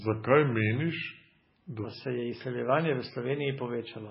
Zakaj, meniš, da se je izseljevanje v Sloveniji povečalo?